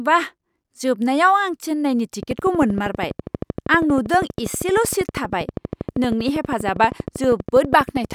बा! जोबनायाव आं चेन्नाईनि टिकेटखौ मोनमारबाय! आं नुदों इसेल' सिट थाबाय। नोंनि हेफाजाबा जोबोद बाख्नायथाव,